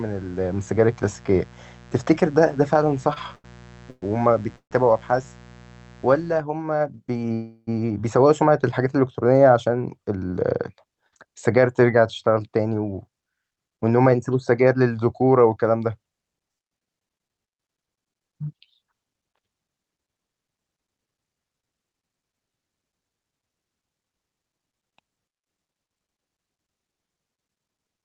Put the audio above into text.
من ال- من السجاير الكلاسيكيه تفتكر ده ده فعلا صح وهم بيتبعوا ابحاث ولا هم بي بيسوقوا سمعه الحاجات الالكترونيه عشان ال- السجاير ترجع تشتغل تاني و... وان هم ينسبوا السجاير للذكوره والكلام ده